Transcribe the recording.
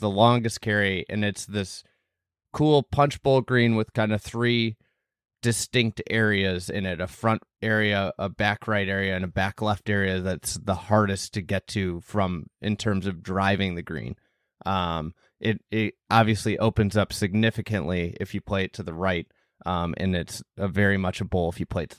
the longest carry, and it's this cool punch bowl green with kind of three distinct areas in it a front area a back right area and a back left area that's the hardest to get to from in terms of driving the green um, it it obviously opens up significantly if you play it to the right um, and it's a very much a bowl if you play it to